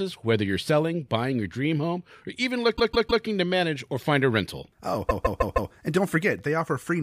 whether you're selling, buying your dream home, or even looking to manage or find a rental. Oh, and don't forget, they offer free